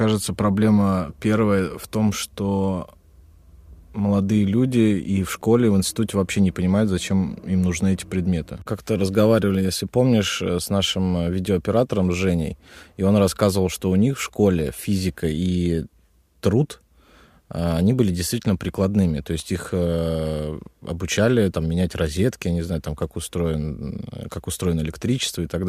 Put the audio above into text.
кажется, проблема первая в том, что молодые люди и в школе, и в институте вообще не понимают, зачем им нужны эти предметы. Как-то разговаривали, если помнишь, э, с нашим э, видеооператором Женей, и он рассказывал, что у них в школе физика и труд э, они были действительно прикладными, то есть их обучали там менять розетки, я не знаю, там как устроен, как устроено электричество и так